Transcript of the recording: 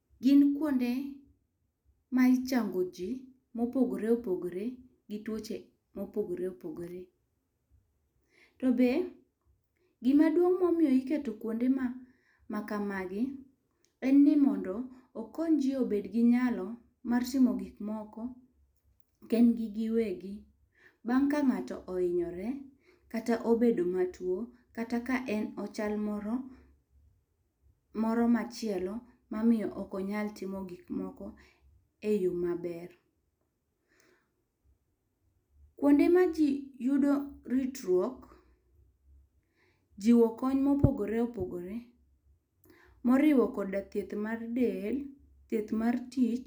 gin kwonde ma ichango ji mopogore opogore gi tuoche mopogore opogore. To be gimaduong' momiyo iketo kwonde ma kamagi, en ni mondo okony ji obed gi nylao mar timo gikmoko gin gi giwegi bang' ka ng'ato ohinyore kata obedo matuwo, kata ka en ochal moro machielo mamiyo ok onyal timo gik moko e yo maber. Kwonde ma ji yudo ritruok, jiwo konyo mopogore opogore moriwo koda thieth mar del, thieth mar tich